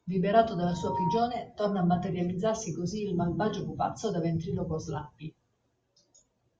Liberato dalla sua prigione, torna a materializzarsi così il malvagio pupazzo da ventriloquo Slappy.